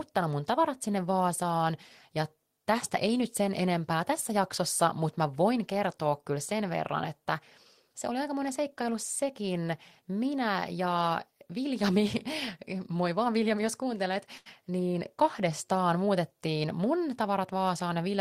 muuttanut mun tavarat sinne Vaasaan ja tästä ei nyt sen enempää tässä jaksossa, mutta mä voin kertoa kyllä sen verran, että se oli monen seikkailu sekin. Minä ja Viljami, moi vaan Viljami, jos kuuntelet, niin kahdestaan muutettiin mun tavarat Vaasaan ja